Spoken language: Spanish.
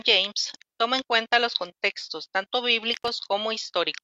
James' toma en cuenta los contextos tanto bíblicos como históricos.